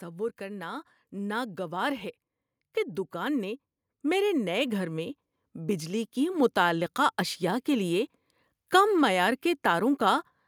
تصور کرنا ناگوار ہے کہ دکان نے میرے نئے گھر میں بجلی کی متعلقہ اشیاء کے لیے کم معیار کے تاروں کا